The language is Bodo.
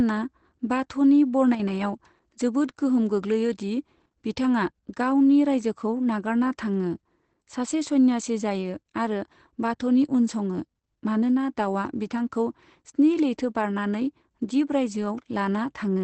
सेनआ बाथ'नि बरनायनायाव जोबोद गोहोम गोग्लैयो दि बिथांआ गावनि रायजोखौ नागारना थाङो, सासे सन्यासि जायो आरो बाथ'नि उनसङो मानोना दाउआ बिथांखौ स्नि लैथो बारनानै दिप रायजोयाव लाना थाङो।